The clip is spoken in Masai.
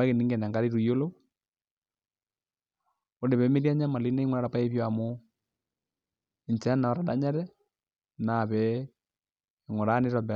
ebaiki niinken enkare itu iyiolou ore pee metii enyamali ninguraa irpaipi amu ninche naa ootadanyate naa pee ing'uraa pee